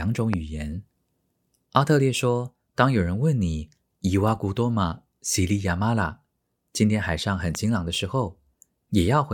两种语言。阿特烈说。当有人问你“伊瓦古多玛西利亚马拉”，今天海上很晴朗的时候，也要回